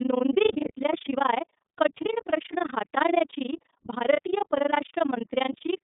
नोंदी घेतल्याशिवाय कठीण प्रश्न हाताळण्याची भारतीय परराष्ट्र मंत्र्यांची